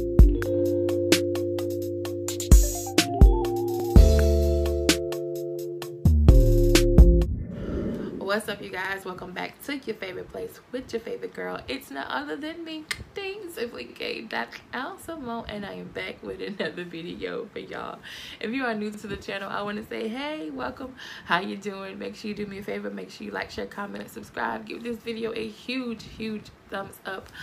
what's up you guys welcome back to your favorite place with your favorite girl it's no other than me things if we gave that out some more and i am back with another video for y'all if you are new to the channel i want to say hey welcome how you doing make sure you do me a favor make sure you like share comment subscribe give this video a huge huge thumbs up